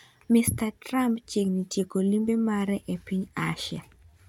Mr. Trump chiegni tieko limbe mare e piny Asia.